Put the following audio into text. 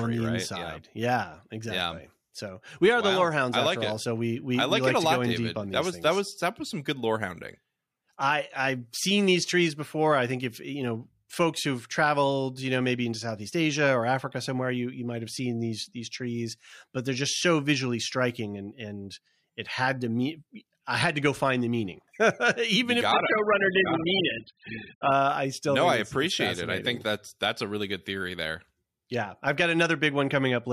on the right? inside? Yeah, yeah exactly. Yeah. So we are wow. the lorehounds after I like all. It. So we we I like, we like it a lot, David. that was things. that was that was some good lore hounding. I I've seen these trees before. I think if you know folks who've traveled, you know, maybe into Southeast Asia or Africa somewhere, you you might have seen these these trees, but they're just so visually striking and and it had to mean I had to go find the meaning, even if the showrunner didn't mean it. Uh, I still no, I appreciate it. I think that's that's a really good theory there. Yeah, I've got another big one coming up